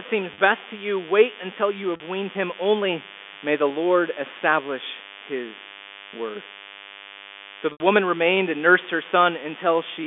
seems best to you. Wait until you have weaned him. Only may the Lord establish his word. So the woman remained and nursed her son until she